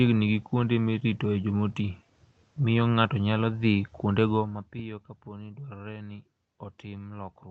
gi kuonde miritoe jomoti, miyo ng'ato nyalo dhi kuondego mapiyo kapo ni dwarore ni otim lokruok.